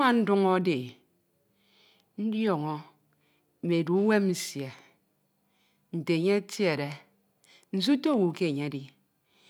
ndin̄ore e nine edii umem nsie, nte, enye etiede nsito oiuu ke enye edi,